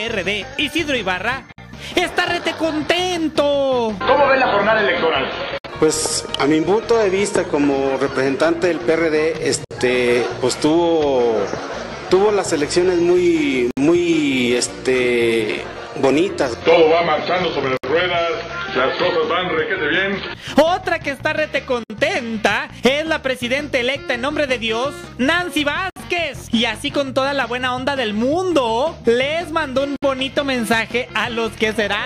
PRD, Isidro Ibarra, está rete contento. ¿Cómo ve la jornada electoral? Pues a mi punto de vista como representante del PRD, este, pues tuvo, tuvo las elecciones muy, muy, este, bonitas. Todo va marchando sobre ruedas las cosas van requete bien. Otra que está rete contenta es la presidenta electa en nombre de Dios, Nancy Vázquez. Y así con toda la buena onda del mundo, les mandó un bonito mensaje a los que serán